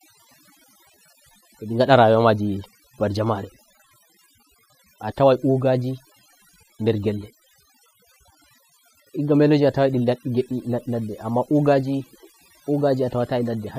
a ndi ganda rayuwa maji mba jamarea tawai mbugaji nder gelleigga mbelouji a tawai ndi "nlad nge nladde" amma bugajimbugaji a tawa tandi nladde